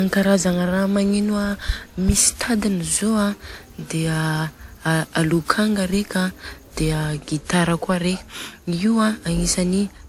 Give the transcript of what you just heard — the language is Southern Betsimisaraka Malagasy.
Ankarazagna ra magneno misy tadiny zô an de a lokanga reka an, de a gitara kôa reka, io agnisany